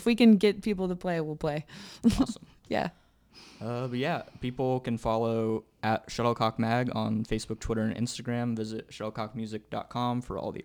we can get people to play, we'll play. Awesome. yeah. Uh, but yeah, people can follow at Shuttlecock Mag on Facebook, Twitter, and Instagram. Visit shuttlecockmusic.com for all the